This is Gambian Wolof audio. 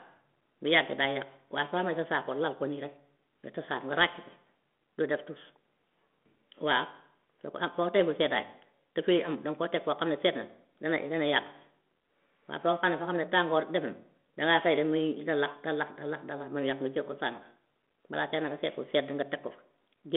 bu yàggee day yàqu, waaye soo amee sa saako lal ko nii rek nga tasaa nga ràcc ko du def tus. Waa soo ko a- soo teelul seddaay te fridge amut danga koy teg foo xam ne sedd na dana dana yàqu waaye foo xam ne ba xam ne tàngoor dem na danagy xëy rek muy dallax dallax dallax dallax ba mu yàqu nga jël ko sànni, balaa caag nag nga seet fu sedd nga teg ko fa